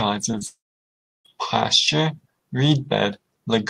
comprises pasture, reed bed,